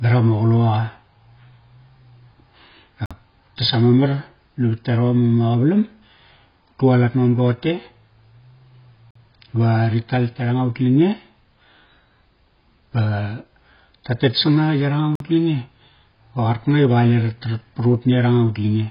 berak ama qaloqaqa. Dap, tes ama mar navat yarom ama qavalam, ut tualat nom doqote, va ri tal yaranga ut lange ba tatet sanga yaranga ut lange ba qarkanga iva qale ratarat parut ni yaranga ut lange.